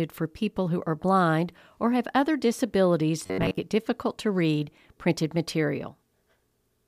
for people who are blind or have other disabilities that make it difficult to read printed material.